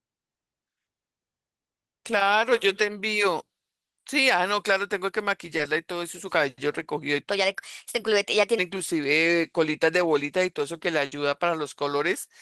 Claro, yo te envío. Sí, ah, no, claro, tengo que maquillarla y todo eso, su cabello recogido y todo, ya le, está incluye- ya tiene inclusive eh, colitas de bolitas y todo eso que le ayuda para los colores